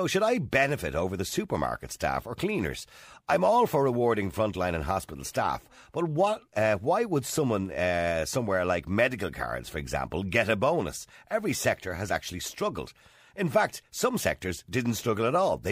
should I benefit over the supermarket staff or cleaners? I'm all for rewarding frontline and hospital staff, but what, uh, why would someone uh, somewhere like medical cards, for example, get a bonus? Every sector has actually struggled. In fact, some sectors didn't struggle at all. They